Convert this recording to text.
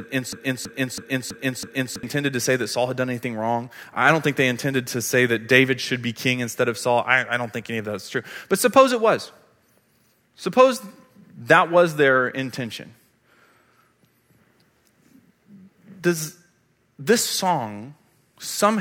intended to say that Saul had done anything wrong. I don't think they intended to say that David should be king instead of Saul. I, I don't think any of that's true. But suppose it was. Suppose that was their intention. Does this song somehow